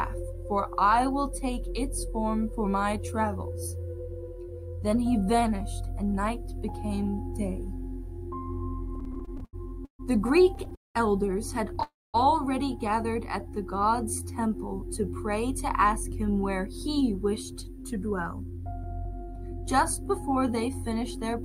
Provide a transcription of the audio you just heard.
for I will take its form for my travels. Then he vanished, and night became day. The Greek elders had already gathered at the god's temple to pray to ask him where he wished to dwell. Just before they finished their